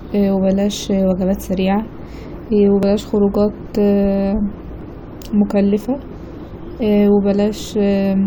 وبلاش وجبات سريعة وبلاش خروجات مكلفة